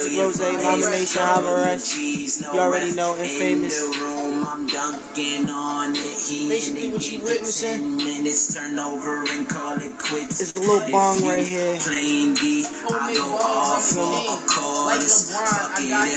Rozay, Llamanation, holler us. You already know, infamous. Basically, what you witnessing? and It's a little bong right here. Plain D, I go off Fuck it